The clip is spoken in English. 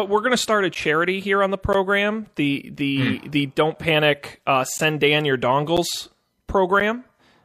we're going to start a charity here on the program. The the mm. the don't panic. Uh, send Dan your dongles program.